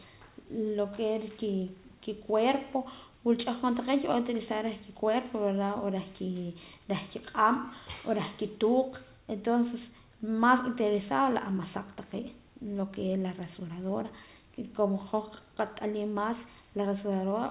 lo que es kicuerpo wula ch'akoon cha nkib'an utilizar reh kicuerpo verda o reh kiq'aab' o reh kituq entonces más interesado re' la amasaq taqee' lo que es la rasuradora como hoj qat'aliim más la rasuradora